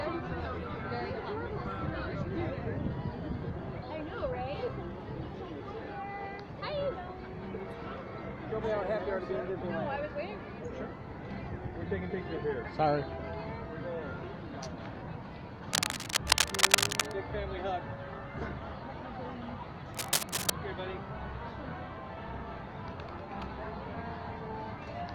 Very popular. I know, right? Hi. me how happy are to be in Disneyland. No, oh, I was waiting. Sure. We're taking pictures here. Sorry. Big family hug. Okay,